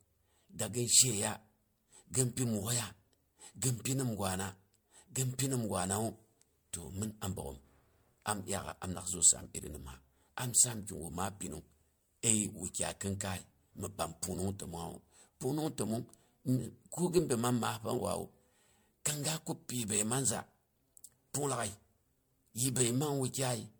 dagin sheyeya, gin pi mok'oiya, gin pi nimgwam gin pi nimgwanawu. To mɨn a bogghom, am dyaak'a am lak zu saamang iri nimsa. Am saan kigu ma pinung əəi wukyai kinkai mi bam pungnung təmongngawu, pungnung təmong ko ginn dəm maa maas panggwam kang ga kab pi yibəi man za, punglag'ai, yibəiman wukyai,